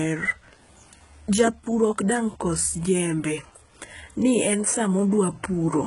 Japur ok dang' kos jembe ni en samo dwa pur